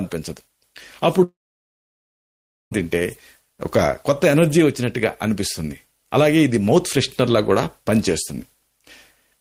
చేయాలనిపించదు అప్పుడు తింటే ఒక కొత్త ఎనర్జీ వచ్చినట్టుగా అనిపిస్తుంది అలాగే ఇది మౌత్ ఫ్రెషనర్లా కూడా పనిచేస్తుంది